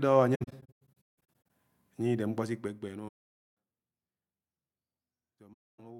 mkp̀idóhò ánye, anye àlidé mkpó sìkpèkpéné Ámá núng àwò